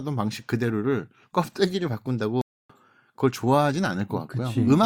하던 방식 그대로를 껍데기를 바꾼다고 그걸 좋아하진 않을 것 같고요. 그치. 음악